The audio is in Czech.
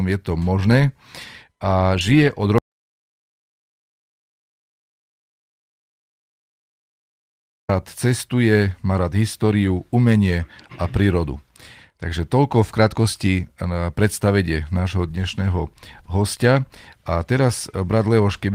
je to možné. A žije od rád cestuje, má rád históriu, umenie a prírodu. Takže toľko v krátkosti na predstavenie nášho dnešného hostia. A teraz, brat Leoš, keby